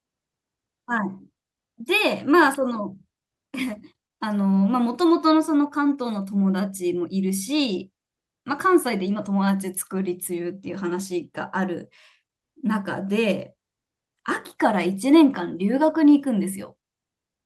はい。で、まあ、その、あの、まあ、もともとのその関東の友達もいるし、まあ、関西で今友達作り中っていう話がある中で、秋から1年間留学に行くんですよ。